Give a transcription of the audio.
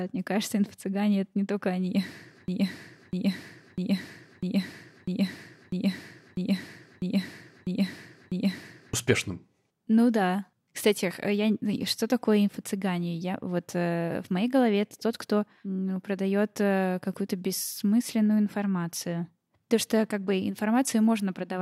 Мне кажется, инфо-цыгане — это не только они. успешным. Ну да. Кстати, я, ну, что такое инфо-цыгане? Я, вот э, в моей голове это тот, кто ну, продает э, какую-то бессмысленную информацию. То, что как бы информацию можно продавать